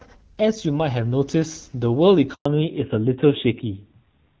as you might have noticed the world economy is a little shaky